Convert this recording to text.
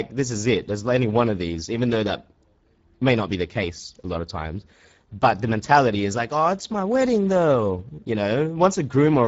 this is it. There's only one of these, even though that may not be the case a lot of times. But the mentality is like, oh, it's my wedding though. You know, once a groom or a